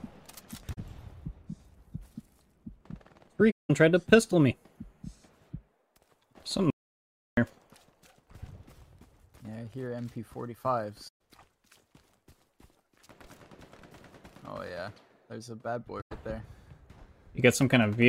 Recon tried to pistol me. Something's here. Yeah, I hear MP45s. Oh yeah, there's a bad boy right there. You got some kind of